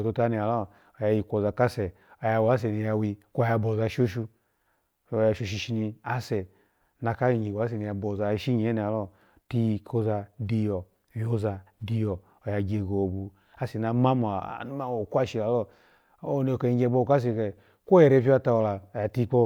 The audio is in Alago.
nilalo, oya iyi kwoza kase, oya wase ni ya wi kwe oya boza shoshun, oya shoshe ase naka wase ni ya boza ishgi nyerilalo, yoza dyo yoza dyo owase niya gye gohobo, ase na mo anu man. Wokwashi lalo, owoni, oyigye ko kwashi ke, kwere bi watawo la oye tikpo